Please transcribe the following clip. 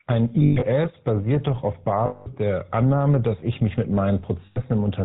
Ein IKS basiert doch auf Basis der Annahme, dass ich mich mit meinen Prozessen im